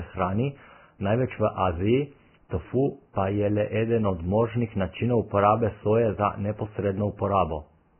prehrani, največ v Aziji, tofu pa je le eden od možnih načinov uporabe soje za neposredno uporabo.